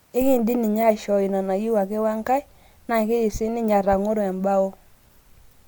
Ekindim ninye aishoo ina niyeu oe kae ake naa keidim sininye atong'oro embao.